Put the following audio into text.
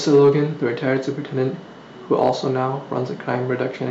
Mister Logan the retired superintendent who also now runs a crime reduction